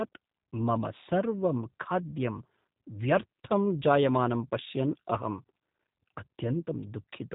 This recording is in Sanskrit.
मम सर्वं खाद्यं व्यर्थं जायमानं पश्यन् अहम् अत्यन्तं दुःखितोस्मि।